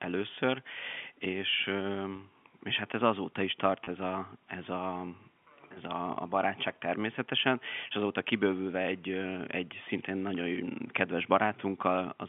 először, és, és hát ez azóta is tart ez a, ez a ez a, a barátság természetesen, és azóta kibővülve egy, egy szintén nagyon kedves barátunkkal,